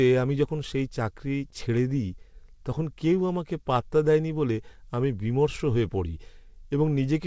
আমি যখন সেই চাকরি ছেড়ে দিই, তখন কেউ আমাকে পাত্তা দেয়নি বলে আমি বিমর্ষ হয়ে পড়ি এবং নিজেকে